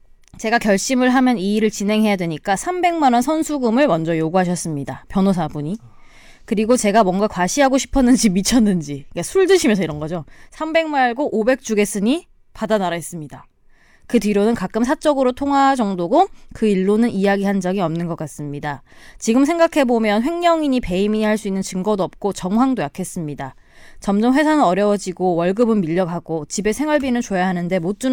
제가 결심을 하면 이 일을 진행해야 되니까 300만 원 선수금을 먼저 요구하셨습니다. 변호사분이. 그리고 제가 뭔가 과시하고 싶었는지 미쳤는지 그러니까 술 드시면서 이런 거죠. 300 말고 500 주겠으니 받아놔라 했습니다. 그 뒤로는 가끔 사적으로 통화 정도고 그 일로는 이야기한 적이 없는 것 같습니다. 지금 생각해보면 횡령이니 배임이니 할 수 있는 증거도 없고 정황도 약했습니다. 점점 회사는 어려워지고 월급은 밀려가고 집에 생활비는 줘야 하는데 못 주는